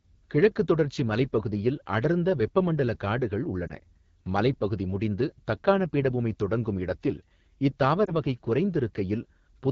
கிழக்குத் தொடர்ச்சி மலைப் பகுதியில் அடர்ந்த வெப்பமண்டலக் காடுகள் உள்ளன, மலைப் பகுதி முடிந்து தக்காண பீடபூமி தொடங்கும் இடத்தில் இத்தாவரவகை குறைந்திருக்கையில்